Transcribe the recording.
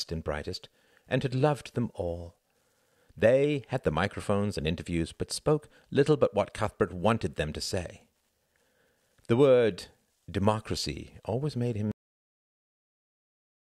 and brightest, and had loved them all. They had the microphones and interviews, but spoke little but what Cuthbert wanted them to say. The word democracy always made him